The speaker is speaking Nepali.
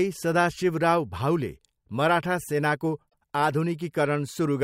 सदाशिवराव भाऊले मराठा सेनाको आधुनिकीकरण सुरु